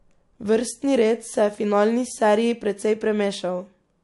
Vrstni red se je v finalni seriji precej premešal.